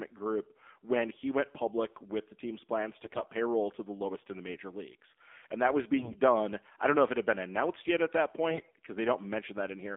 group when he went public with the team's plans to cut payroll to the lowest in the major leagues. And that was being done. I don't know if it had been announced yet at that point because they don't mention that in here.